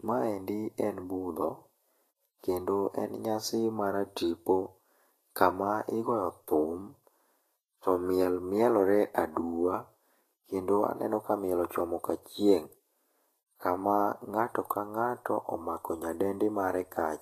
Maendi en budho kendo en nyasi maratipo kama igoyo thum, to miel mielore aduwa, kendo naneno ka miel ochomo kachieng' kama ng'ato ka ng'ato omako nyadendi mare kacha